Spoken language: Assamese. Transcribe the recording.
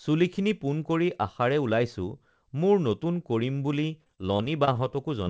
চুলি খিনি পোন কৰি আশাৰে ওলাইছো মোৰ নতুন কৰিম বুলি লনি বাহতঁকো